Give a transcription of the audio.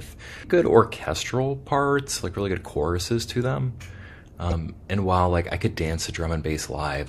good orchestral parts, like really good choruses to them. Um, and while like I could dance to drum and bass live,